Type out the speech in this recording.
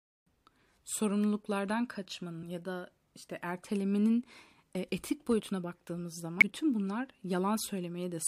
Sorumluluklardan kaçmanın ya da işte ertelemenin e, etik boyutuna baktığımız zaman bütün bunlar yalan söylemeye de